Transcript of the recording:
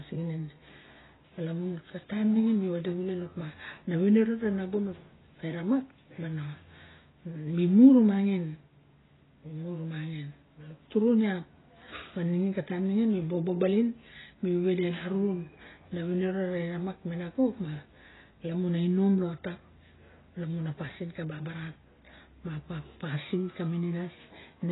taxixinen ma lamun ka taim ningin mi wade xulen minin opa ana winiro re nago me ramak mi mu rumangim malok rturun iat opa ningin ka tai ningin mi bobo baling tawide arun a winiro re vamak me ango opa lamun a inom laoxotap lamun a apsin ka babarat ma pasin ka mininas ine